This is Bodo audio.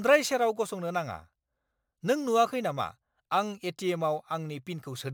बांद्राइ सेराव गसंनो नाङा। नों नुआखै नामा आं ए.टि.एम.आव आंनि पिनखौ